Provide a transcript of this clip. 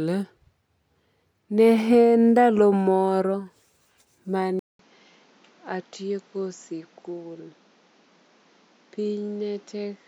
ne en ndalo moro mane atieko sikul. Piny netek